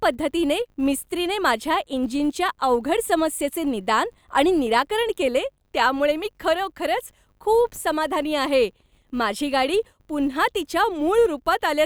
पद्धतीने मिस्त्रीने माझ्या इंजिनच्या अवघड समस्येचे निदान आणि निराकरण केले त्यामुळे मी खरोखरच खूप समाधानी आहे, माझी गाडी पुन्हा तिच्या मूळ रुपात